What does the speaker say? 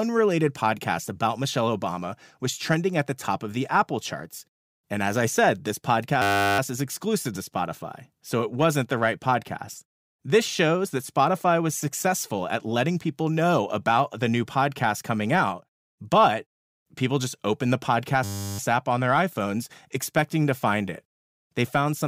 unrelated podcast about Michelle Obama was trending at the top of the Apple charts. And as I said, this podcast is exclusive to Spotify, so it wasn't the right podcast. This shows that Spotify was successful at letting people know about the new podcast coming out, but people just open the podcast app on their iPhones expecting to find it they found